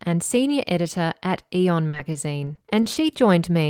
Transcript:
and senior editor at Aeon magazine, and she joined me